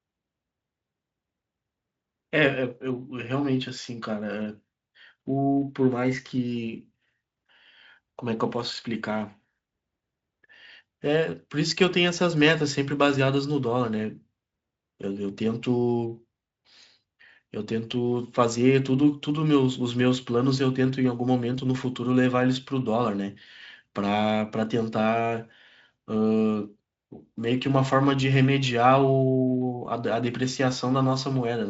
É, é, eu realmente assim, cara, é, o, por mais que, como é que eu posso explicar? É, por isso que eu tenho essas metas sempre baseadas no dólar, né? Eu, eu tento. Eu tento fazer tudo, tudo meus, os meus planos, eu tento em algum momento no futuro levar eles pro dólar, né? Para para tentar meio que uma forma de remediar o, a, a depreciação da nossa moeda,